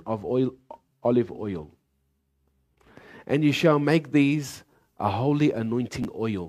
of oil, olive oil. And you shall make these a holy anointing oil,